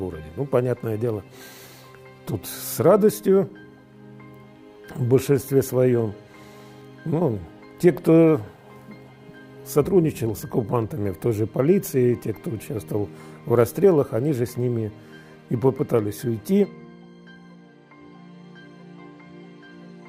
городе. Ну, понятное дело, тут с радостью в большинстве своем. Ну, те, кто сотрудничал с оккупантами в той же полиции, те, кто участвовал в расстрелах, они же с ними и попытались уйти.